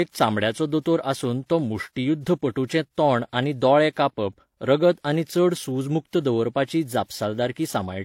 एक चामड्याचो दोतोर आसून तो मुष्टियुध्दपटूचें तोंड आनी दोळे कापप, रगत आनी चड सुज मुक्त दवरपाची जापसालदारकी सांबाळटा.